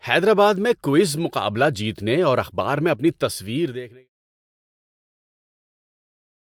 حیدرآباد میں کوئز مقابلہ جیتنے اور اخبار میں اپنی تصویر دیکھنے کے بعد میری خوشی کی کوئی حد